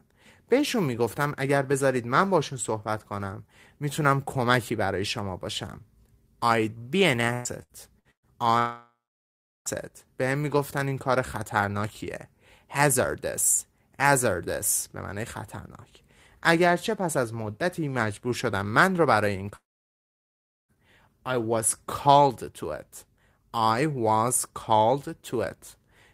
بهشون میگفتم اگر بذارید من باشون صحبت کنم میتونم کمکی برای شما باشم I'd be an asset I'd asset هم میگفتن این کار خطرناکیه hazardous hazardous به معنی خطرناک اگرچه پس از مدتی مجبور شدم من رو برای این I was called to it I was called to it